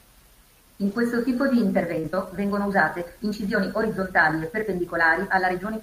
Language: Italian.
In questo tipo di intervento vengono usate incisioni orizzontali e perpendicolari alla regione pubica.